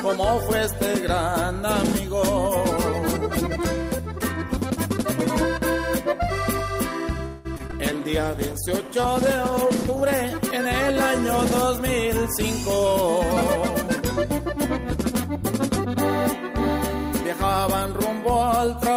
cómo fue este gran amigo. día 18 de octubre en el año 2005. Viajaban rumbo al